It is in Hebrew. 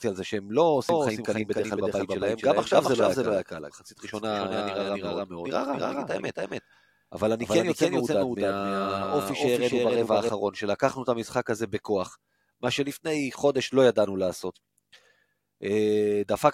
על זה שהם לא עושים חיים קלים בדרך כלל בבית שלהם, גם עכשיו זה לא היה קל אגב, מחצית ראשונה היה נראה רע מאוד, נראה רע, נגיד את האמת. אבל אני כן יוצא מעודד מהאופי שהראינו ברבע האחרון, שלקחנו את המשחק הזה בכוח, מה שלפני חודש לא ידענו לעשות. אה, דפקנו